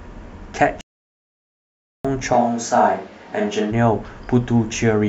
Catchick Wong Chong Sai and Janil Puthucheary